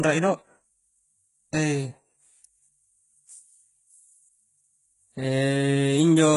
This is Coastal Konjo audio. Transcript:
i do injo